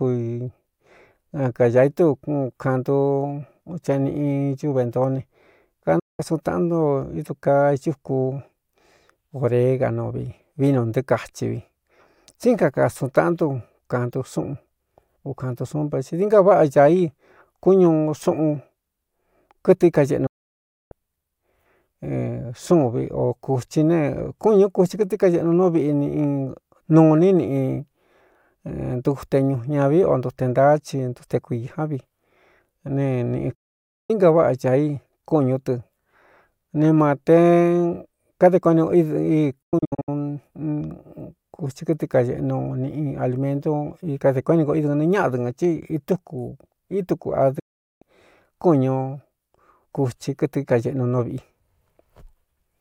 kui a kañā itú kāndu cha ni in cúve nto ne ka kasuꞌun taꞌántun o idu kaa icuku borega nuu vi viínuntɨꞌɨ kāchi vi tsí n kaka suꞌun taꞌntu kāntun súꞌun ukāꞌntun suún ve tsi dií nkaváꞌa ñaā í kúñuu súꞌun kɨtɨi kañeꞌnu súunvi o kūchi ne kúñū kutsi kɨtɨ káeꞌnu nú viꞌi nnu iní niꞌi ntuteñu ñāvi o ntute ntaá ci ntute kuiī ján vi ne nīꞌi dií ngaváꞌa caā í kúñū tɨ ne mā te kade kueeni ko ídɨ i kúñūú kuthɨ kɨtɨ kaeꞌnu niꞌi alīmentu i kadē kueéni nko idɨne ñáꞌadɨgā chɨ itúku itúku adɨ kúñū kuchi kɨtɨ kañeꞌnu nú viꞌi.